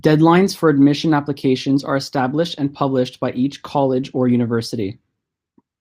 Deadlines for admission applications are established and published by each college or university.